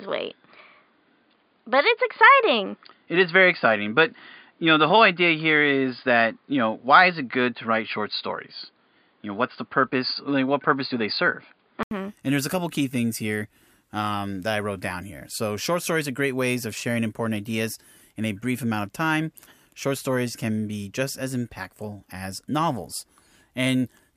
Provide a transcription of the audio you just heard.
wait. But it's exciting. It is very exciting. But, you know, the whole idea here is that, you know, why is it good to write short stories? You know, what's the purpose? Like, what purpose do they serve? Mm-hmm. And there's a couple key things here um, that I wrote down here. So, short stories are great ways of sharing important ideas in a brief amount of time. Short stories can be just as impactful as novels. And